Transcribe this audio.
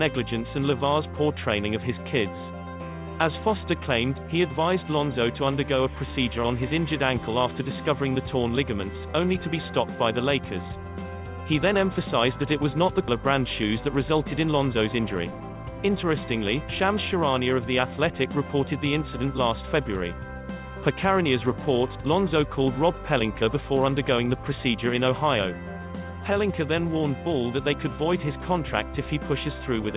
negligence and LaVar's poor training of his kids. As Foster claimed, he advised Lonzo to undergo a procedure on his injured ankle after discovering the torn ligaments, only to be stopped by the Lakers. He then emphasized that it was not the Baller brand shoes that resulted in Lonzo's injury. Interestingly, Shams Charania of The Athletic reported the incident last February. Per Charania's report, Lonzo called Rob Pelinka before undergoing the procedure in Ohio. Pelinka then warned Ball that they could void his contract if he pushes through with